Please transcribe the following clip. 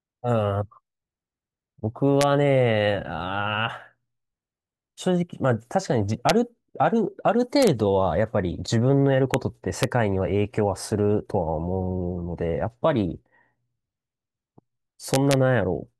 うん。僕はね、ああ、正直、まあ確かにじ、ある、ある、ある程度はやっぱり自分のやることって世界には影響はするとは思うので、やっぱりそんななんやろ